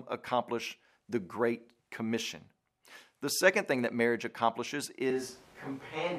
accomplish the Great Commission. The second thing that marriage accomplishes is companionship.